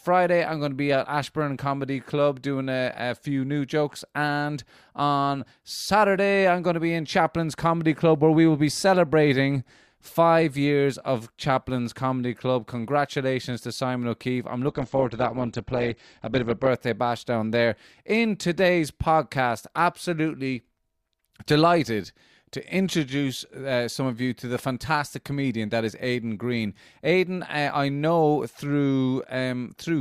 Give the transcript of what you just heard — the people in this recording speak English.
Friday I'm going to be at Ashbourne Comedy Club doing a, a few new jokes, and on Saturday I'm going to be in. Ch- Chaplin's Comedy Club, where we will be celebrating five years of Chaplin's Comedy Club. Congratulations to Simon O'Keefe. I'm looking forward to that one to play a bit of a birthday bash down there. In today's podcast, absolutely delighted to introduce uh, some of you to the fantastic comedian that is Aidan Green. Aidan, uh, I know through um, through